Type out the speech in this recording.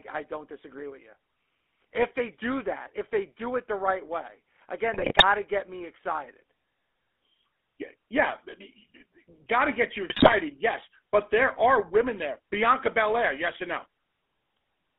I don't disagree with you. If they do that, if they do it the right way, again, they got to get me excited. Yeah, yeah got to get you excited. Yes, but there are women there. Bianca Belair, yes or no?